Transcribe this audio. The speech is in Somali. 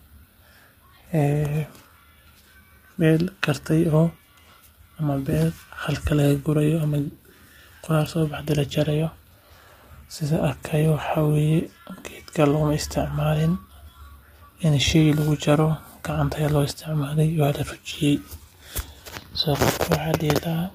meel karte ama beer lagguri haayo ama soo baxeyso wax lama usticmaalin gacanta ayaa lagu